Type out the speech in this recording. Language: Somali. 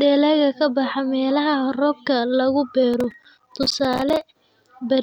Dalagga ka baxa meelaha roobka lagu beero: tusaale,